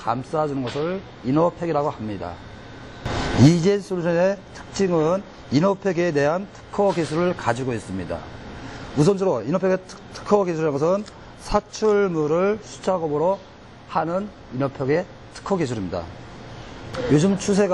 감싸주는 것을 이노팩이라고 합니다. 이젠 솔루션의 특징은 이노팩에 대한 특허 기술을 가지고 있습니다. 우선적으로 이노팩의 특허 기술이라는 것은 사출물을 수작업으로 하는 이노팩의 특허 기술입니다. 요즘 추세가